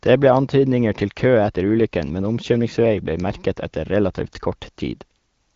Det ble antydninger til kø etter ulykken, men omkjøringsvei ble merket etter relativt kort tid.